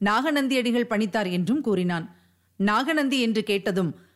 நாகநந்தியடிகள் பணித்தார் என்றும் கூறினான் நாகநந்தி என்று கேட்டதும்